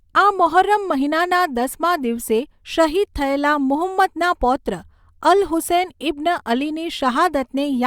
આ મોહર્રમ મહિનાના દસમા દિવસે શહીદ થયેલા મુહમ્મદના પૌત્ર અલ હુસૈન ઇબ્ન અલીની શહાદતને